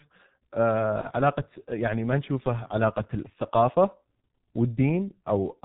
آه علاقه يعني ما نشوفه علاقه الثقافه والدين او